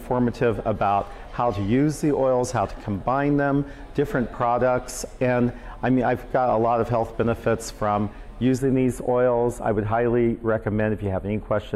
informative about how to use the oils, how to combine them, different products, and I mean, I've got a lot of health benefits from using these oils. I would highly recommend if you have any questions,